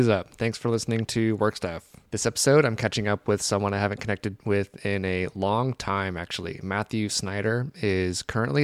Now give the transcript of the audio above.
is up? Thanks for listening to Work Stuff. This episode, I'm catching up with someone I haven't connected with in a long time, actually. Matthew Snider is currently